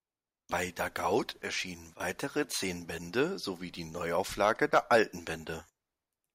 Bei Dargaud erschienen weitere zehn Bände sowie die Neuauflage der alten Bände.